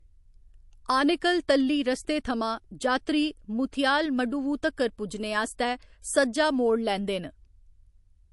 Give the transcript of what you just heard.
आनेकल तल्ली रस्ते थमां, जात्तरी मुथियालमडुवु तक्कर पुज्जने आस्तै सज्जा मोड़ लैंदे न।